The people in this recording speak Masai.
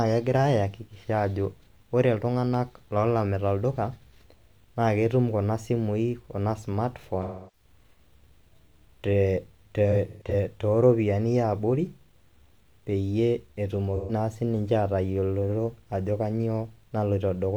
kegira aiakikisha ajo ore illtung'anak loolamita olduka naake etum kuna simui kuna smart phones te te te te too ropiani ee abori peyie etumoki naa sininje aatayiolo ajo kanyoo naloito